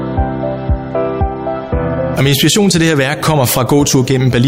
Og min inspiration til det her værk kommer fra gåtur gennem